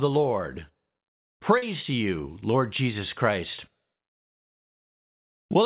the Lord. Praise to you, Lord Jesus Christ. Well,